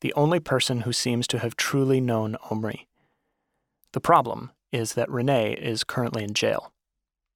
the only person who seems to have truly known Omri. The problem is that Renee is currently in jail.